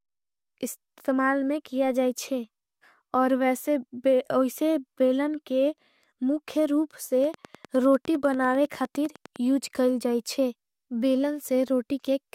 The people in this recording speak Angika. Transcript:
इस्तमाल में। किया जाएच्छे और वैसे बेलन के मुखे। रूप से रोटी बनावे खातिर यूज़ काल। जाएच्छे बेलन से रोटी के